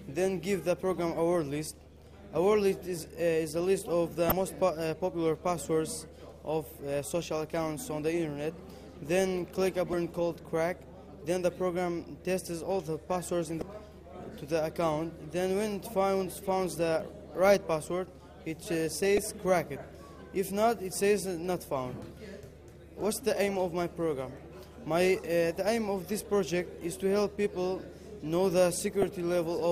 then give the program a word list. A word list is, uh, is a list of the most popular passwords of social accounts on the internet. Then click a button called crack. Then the program tests all the passwords in to the account. Then when it finds, finds the right password, it uh, says crack it. If not, it says not found. What's the aim of my program? My, uh, the aim of this project is to help people know the security level